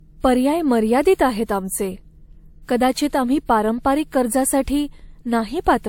पर्याय मर्यादित आहेत आमचे! कदाचित आम्ही पारंपरिक कर्जासाठी नाही पात्र